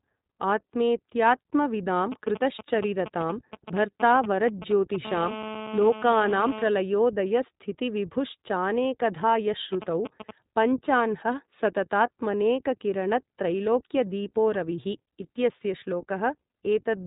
आत्मेत्यात्मविदां कृतश्चरिरतां भर्तावरज्योतिषां लोकानां प्रलयोदयस्थितिविभुश्चानेकधा यः श्रुतौ पञ्चाह्नः सततात्मनेककिरणत्रैलोक्यदीपो रविः इत्यस्य श्लोकः एतत्